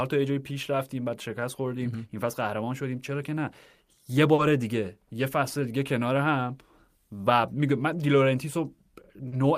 تا جایی پیش رفتیم بعد شکست خوردیم این فصل قهرمان شدیم چرا که نه یه بار دیگه یه فصل دیگه کنار هم و میگم من دیلورنتیس و نوع